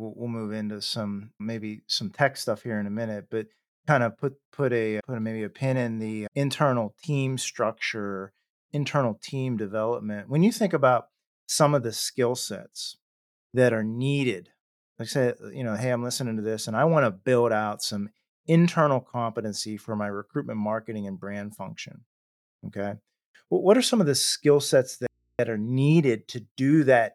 we'll, move into some maybe some tech stuff here in a minute, but kind of put put a put a, maybe a pin in the internal team structure, internal team development. When you think about some of the skill sets that are needed, like say you know, hey, I'm listening to this and I want to build out some internal competency for my recruitment marketing and brand function. Okay. What are some of the skill sets that that are needed to do that